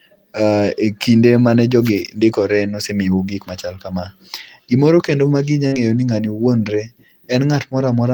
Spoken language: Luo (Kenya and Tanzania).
e kinde mane jogi dikore nosemiyou gik machal kama. Gimoro kendo ma ginya ng'eyo ni ng'ani wuondre, en nga't moramora